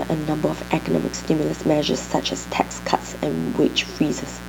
A number of economic stimulus measures such as tax cuts and wage freezes